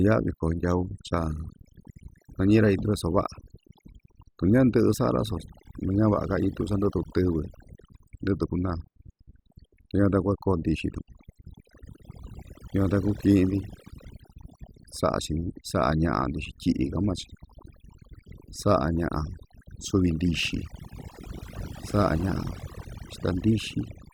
yaꞌa viko hindyau cha na ñiꞌi‑ra itu so vaꞌa tuu ña indɨꞌɨ saꞌa‑ra su ñavaꞌa‑ka itu cha idɨꞌɨ tun itɨvɨ indɨꞌɨ‑tun kunaa ta yukuan ta yuakoo ndixi‑tun yukuan ta kukɨꞌɨ‑ndi saꞌa‑chi saꞌa ñaꞌa ndixi tyiꞌi kaꞌan maa‑chi saꞌa ñaꞌa suvi ndɨxɨ saꞌa ñaꞌa xita ndɨxɨ